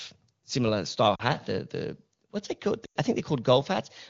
similar style hat. The the what's it called? I think they're called golf hats. I